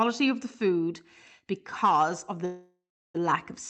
quality of the food because of the lack of